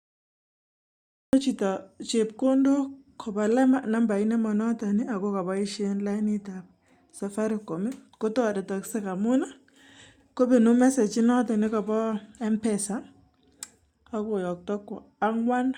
chito chepkondok koba nambait nemonoton ako koboishen lainitab Safaricom kotoretokse amun kokanam message message inoton nekobo mpesa ak koyokto kwoo angwan,